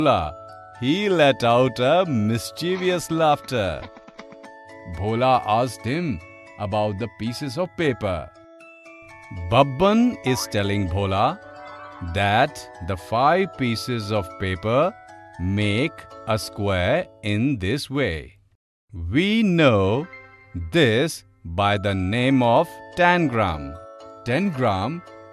he let out a mischievous laughter. Bhola asked him about the pieces of paper. Babban is telling Bhola that the five pieces of paper make a square in this way. We know this by the name of Tangram. Tangram